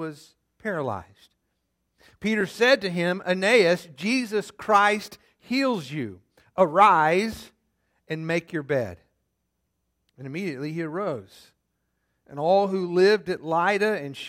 was paralyzed. Peter said to him, Aeneas, Jesus Christ heals you. Arise and make your bed. And immediately he arose. And all who lived at Lydda and